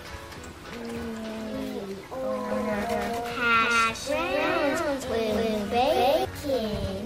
We ordered hash browns with bacon.